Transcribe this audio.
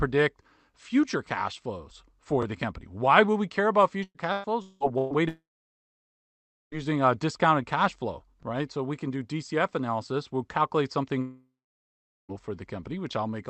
predict future cash flows for the company. Why would we care about future cash flows? Well, one way to using a uh, discounted cash flow right? So we can do DCF analysis. We'll calculate something for the company, which I'll make